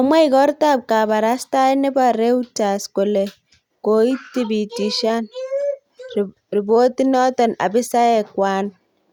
Komwa igortab kabarastael nebo Reuters kole koitibitisyan ribotiit noto abisayek